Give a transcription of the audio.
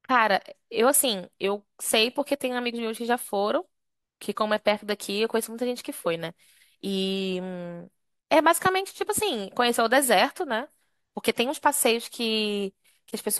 Cara, eu assim, eu sei porque tem amigos meus que já foram. que como é perto daqui, eu conheço muita gente que foi, né? E hum, é basicamente tipo assim, conhecer o deserto, né? Porque tem uns passeios que, que as pessoas